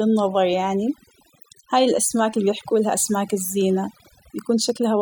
للنظر يعنى ،هاى الأسماك بيحكولها أسماك الزينة ،بيكون شكلها